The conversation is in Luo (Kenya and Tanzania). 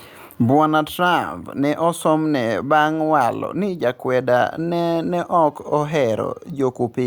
Bwana Trump ne osomne bang' waalo ni jakweda ne no ok ohero jokopere.